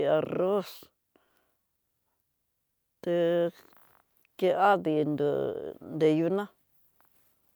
arroz, té que adinro nreuyuná